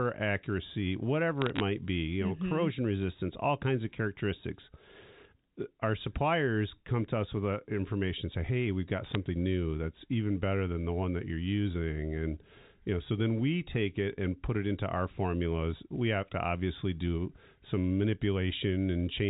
accuracy, whatever it might be, you know, mm-hmm. corrosion resistance, all kinds of characteristics. Our suppliers come to us with uh, information, say, "Hey, we've got something new that's even better than the one that you're using," and you know so then we take it and put it into our formulas we have to obviously do some manipulation and